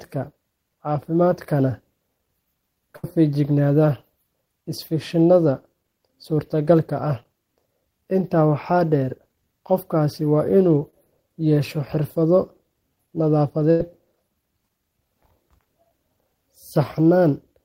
kana feejignaadaa infekshanada suurtagalka ah. Intaa waxaa dheer, qofkaasi waa inuu yeesho xirfado nadaafadeed,